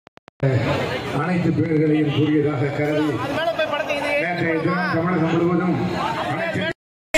அனைத்து பேர்களையும் கூறியதாக கருதி நேற்றைய தினம் தமிழகம் முழுவதும்